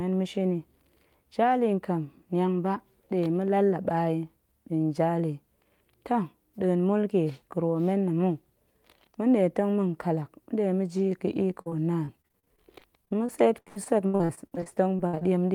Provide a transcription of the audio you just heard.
men tng ma̱shin yi, jali nkem niang ba, ɗe ma̱la laɓa yi nɗa̱a̱n jali, toh nɗa̱a̱n mulki ga̱ ruwo men nna̱ mu, ma̱nɗe tong ma̱n ƙallak ma̱nɗe ma̱n jiyi ga̱ iƙo naan, ma̱tseet ga̱sek mues, mues tong ba ɗe ɗi